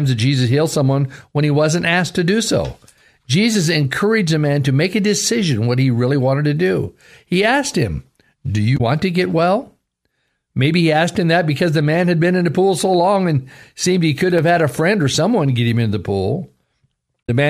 that Jesus healed someone when he wasn't asked to do so. Jesus encouraged the man to make a decision what he really wanted to do. He asked him, Do you want to get well? Maybe he asked him that because the man had been in the pool so long and seemed he could have had a friend or someone get him in the pool. The man